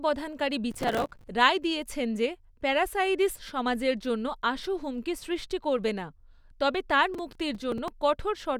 তত্ত্বাবধানকারী বিচারক রায় দিয়েছেন যে প্যারাসাইরিস সমাজের জন্য আশু হুমকি সৃষ্টি করবে না, তবে তার মুক্তির জন্য কঠোর শর্ত